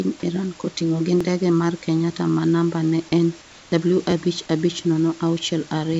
piny Iran kotigo gi ndege mar Kenyatta ma namba ne en W abich abich nono auchiel ariyo